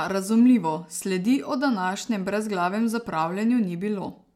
razumljivo, sledi o današnjem brezglavem zapravljanju ni bilo.